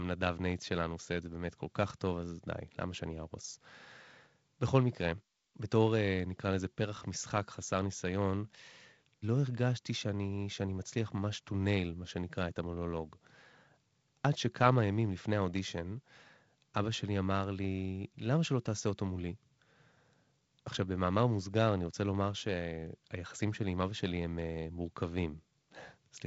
נדב נייץ שלנו עושה את זה באמת כל כך טוב, אז די, למה שאני אהרוס? בכל מקרה, בתור, אה, נקרא לזה, פרח משחק חסר ניסיון, לא הרגשתי שאני, שאני מצליח ממש to nail, מה שנקרא, את המונולוג. עד שכמה ימים לפני האודישן, אבא שלי אמר לי, למה שלא תעשה אותו מולי? עכשיו, במאמר מוסגר, אני רוצה לומר שהיחסים שלי עם אבא שלי הם uh, מורכבים.